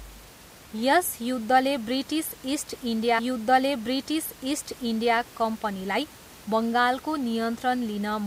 यस युद्धले British East India कम्पनीलाई बङ्गालको नियन्त्रण लिन